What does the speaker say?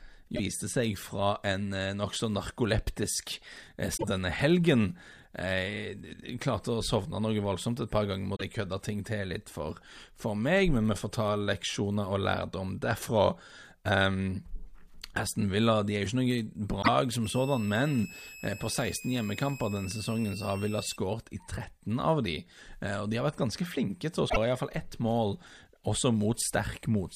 viste seg fra en eh, nokså narkoleptisk eh, denne helgen. Jeg eh, klarte å sovne noe voldsomt et par ganger det kødda ting til litt for, for, meg, men vi får ta leksjoner og lærdom derfra. Um, Aston Villa de er jo ikke noe bra lag som sådan, men på 16 hjemmekamper denne sesongen så har Villa skåret i 13 av de, og de har vært ganske flinke til skåre iallfall ett mål også mot sterk motstand